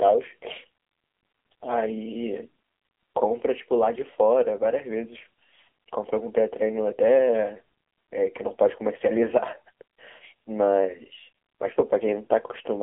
tal. Aí compra, tipo, lá de fora, várias vezes. Compra algum pré-treino até é, que não pode comercializar. Mas, mas, pô, pra quem não tá acostumado,